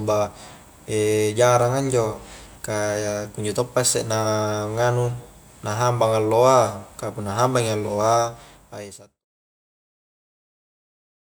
lomba jaranga injo ka kunjo toppa isse na nganu na hambang alloa ka punna hambangi alloa a esak to injo anua kokoa